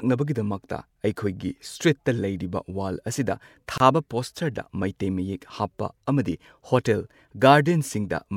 ꯇꯥꯛꯅꯕꯒꯤꯗꯃꯛꯇ ꯑꯩꯈꯣꯏꯒꯤ ꯁ꯭ꯇ꯭ꯔꯤꯠꯇ ꯂꯩꯔꯤꯕ ꯋꯥꯜ ꯑꯁꯤꯗ ꯊꯥꯕ ꯄꯣꯁꯇꯔꯗ ꯃꯩꯇꯩ ꯃꯌꯦꯛ ꯍꯥꯞꯄ ꯑꯃꯗꯤ ꯍꯣꯇꯦꯜ ꯒꯥꯔꯗꯦꯟꯁꯤꯡꯗ